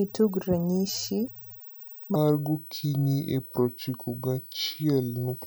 tug ranyishi ma gokinyi e prochiko gi achiel nukta